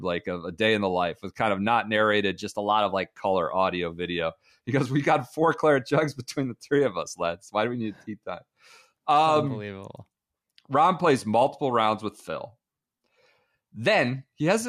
like a, a, day in the life with kind of not narrated, just a lot of like color audio video. Because we got four claret jugs between the three of us, lads. Why do we need tea time? Um, Unbelievable. Rahm plays multiple rounds with Phil. Then he has